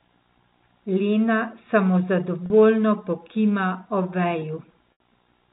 Lena samozadovoljno pokima Oveju.